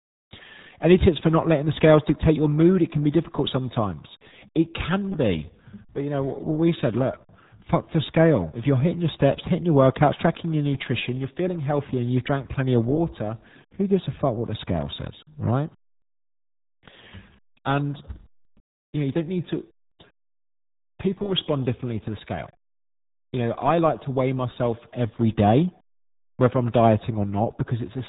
Any tips for not letting the scales dictate your mood? It can be difficult sometimes. It can be. But, you know, we said, look, fuck the scale. If you're hitting your steps, hitting your workouts, tracking your nutrition, you're feeling healthy and you've drank plenty of water, who gives a fuck what the scale says? right? And, you know, you don't need to people respond differently to the scale. You know, I like to weigh myself every day, whether I'm dieting or not, because it's a